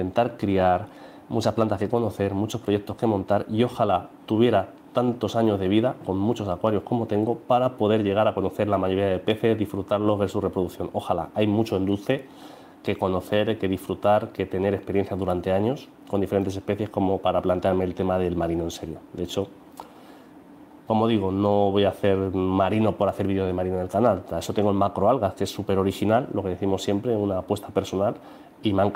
intentar criar, muchas plantas que conocer, muchos proyectos que montar. Y ojalá tuviera tantos años de vida, con muchos acuarios como tengo, para poder llegar a conocer la mayoría de peces, disfrutarlos, ver su reproducción. Ojalá, hay mucho en dulce que conocer, que disfrutar, que tener experiencias durante años con diferentes especies como para plantearme el tema del marino en serio. De hecho, como digo, no voy a hacer marino por hacer vídeos de marino en el canal. Para eso tengo el macroalgas, que es súper original, lo que decimos siempre, una apuesta personal, y me ha